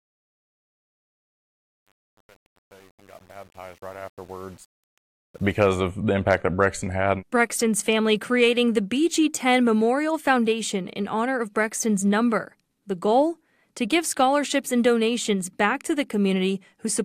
you just have two of his friends that made professions of faith and got baptized right afterwards because of the impact that Brexton had. Brexton's family creating the BG10 Memorial Foundation in honor of Brexton's number. The goal? to give scholarships and donations back to the community who